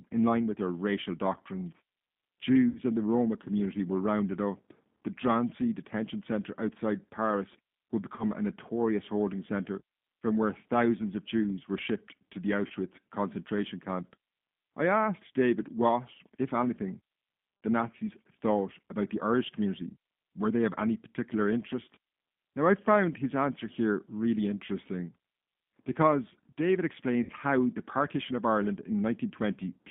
in line with their racial doctrines. Jews and the Roma community were rounded up. The Drancy detention centre outside Paris would become a notorious holding centre from where thousands of Jews were shipped to the Auschwitz concentration camp. I asked David what, if anything, the Nazis thought about the Irish community. Were they of any particular interest? Now, I found his answer here really interesting because David explains how the partition of Ireland in 1920